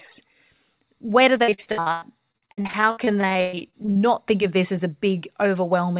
Where do they start? And how can they not think of this as a big, overwhelming,